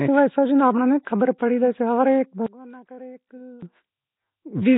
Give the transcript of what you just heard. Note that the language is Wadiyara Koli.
خبر راکھنڑی پڑی زائیسے، ہوے بھگوان ناں کرے ویزا